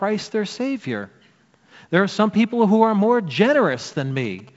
Christ their Savior. There are some people who are more generous than me.